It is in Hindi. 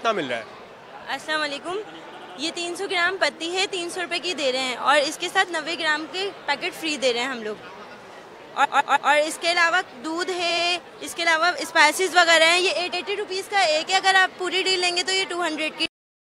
कितना मिल रहा है अस्सलाम वालेकुम ये 300 ग्राम पत्ती है तीन सौ रुपये की दे रहे हैं और इसके साथ 90 ग्राम के पैकेट फ्री दे रहे हैं हम लोग और इसके अलावा दूध है इसके अलावा स्पाइसेस वगैरह हैं ये एटी रुपीज़ का एक है अगर आप पूरी डील लेंगे तो ये टू हंड्रेड की